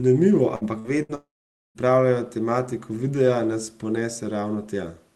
Zanimivo, ampak vedno, pripravljamo tematiko videa, nas ponese ravno tja!